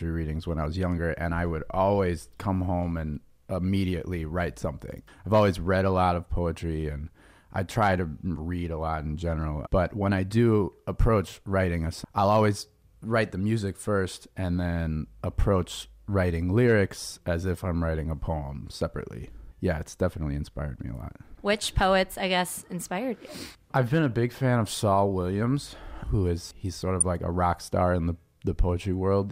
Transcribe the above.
readings when I was younger, and I would always come home and immediately write something. I've always read a lot of poetry and I try to read a lot in general, but when I do approach writing, I'll always write the music first and then approach writing lyrics as if I'm writing a poem separately. Yeah, it's definitely inspired me a lot. Which poets, I guess, inspired you? I've been a big fan of Saul Williams, who is he's sort of like a rock star in the the poetry world